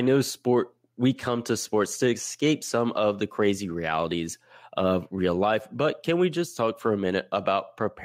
know sport, we come to sports to escape some of the crazy realities of real life, but can we just talk for a minute about